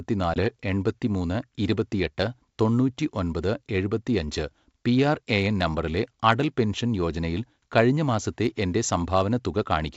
അൻപത്തിനാല് എൺപത്തിമൂന്ന് ഇരുപത്തിയെട്ട് തൊണ്ണൂറ്റി ഒൻപത് എഴുപത്തിയഞ്ച് പി ആർ എ എൻ നമ്പറിലെ അടൽ പെൻഷൻ യോജനയിൽ കഴിഞ്ഞ മാസത്തെ എൻ്റെ സംഭാവന തുക കാണിക്കുക.